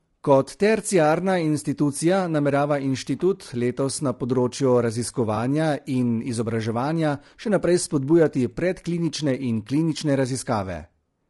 Kot terciarna institucija namerava inštitut letos na področju raziskovanja in izobraževanja še naprej spodbujati predklinične in klinične raziskave.